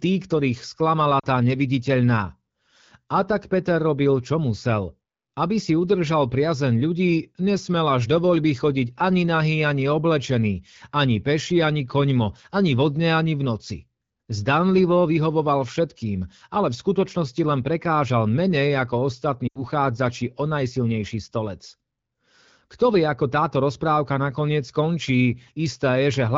tí, ktorých sklamala tá neviditeľná. A tak Peter robil, čo musel – aby si udržal priazen ľudí, nesmel až do voľby chodiť ani nahý, ani oblečený, ani peši, ani koňmo, ani vodne, ani v noci. Zdanlivo vyhovoval všetkým, ale v skutočnosti len prekážal menej ako ostatní uchádzači o najsilnejší stolec. Kto vie, ako táto rozprávka nakoniec skončí? Isté je, že